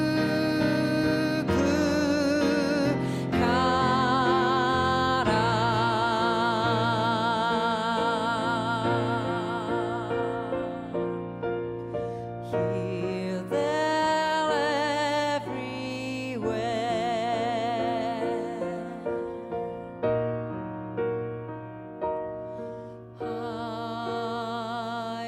where